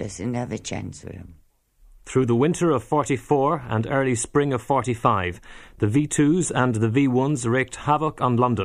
Just didn't have a chance with them. Through the winter of 44 and early spring of 45, the V2s and the V1s wreaked havoc on London.